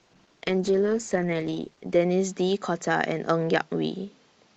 Angelo Sanelli Denis D'Cotta and Ng Yak Whee